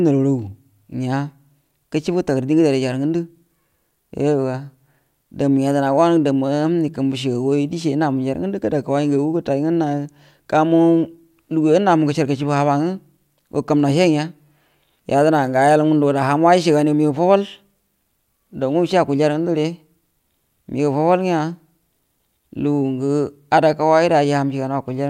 nəlaw ra gwə ngwə gətagərə die gəde ray ra ragəndu, damu yədə na go wanəngu kumbue cegamu namu mu ya ral ngondu, garu gətay ngwə gamu luguya guro gol gəce bu lugu haba ngwə gu kəmnau he ngəa yodəna ayal gundə gərə ham kumbu cəgarl məgaw fababal daw wuce akual ja ngundu gərə məgaw fababə ngəa lugungwə adaw kaw way gərə ajay ham cegu ji akualja